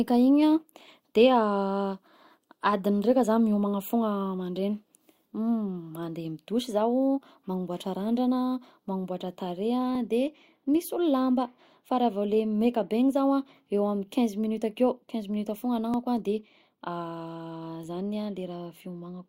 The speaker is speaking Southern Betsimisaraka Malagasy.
meka igny a, deha adiny raika zah miomagna foagna mandraigna mandeha amy douche zaho, magnamboatra randrana, magnamboatra tarehy a de misolo lamba, fa raha vao le maika be igny zaho a eo amy quinze minutes akeo, quinze minutes foagna agnagnako a de zany a le raha fiomagnako.